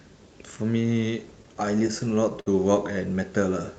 for me I listen a lot to rock and metal ah